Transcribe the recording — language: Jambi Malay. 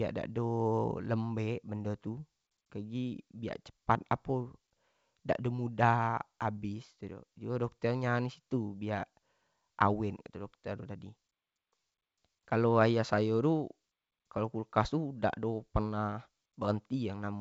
biak dak ado lembek bendo tu, kagek biak cepat apo dak ado mudah habis dio dokter nyuruhnaok situ tadi, biak awet kato dokter, kalo ayah sayo tu kalo kulkas tu dak ado pernah berenti yang namo